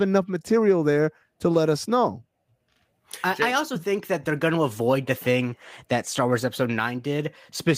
enough material there to let us know. I, I, also think that they're going to avoid the thing that Star Wars Episode 9 did,